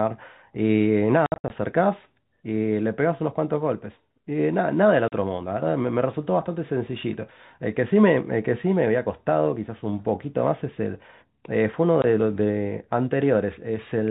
Y nada, te acercás y le pegas unos cuantos golpes. Y nada, nada del otro mundo, la ¿verdad? Me, me resultó bastante sencillito. El que sí me, el que sí me había costado quizás un poquito más es el... eh, fue uno de los de anteriores, es el,